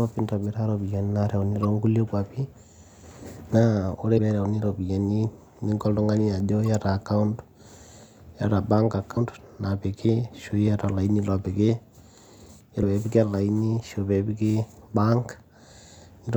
pintobiraa iropiyiani nareuni tonkulie kuapi naa ore pereuni iropiyiani ninko oltung'ani ajo iyata account iata bank account napiki ashu iyata olaini lopiki yiolo peepiki olaini ashu peepiki bank